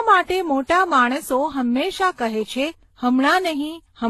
માટે મોટા માણસો હમેશા કહે છે, હમણાં નહીં,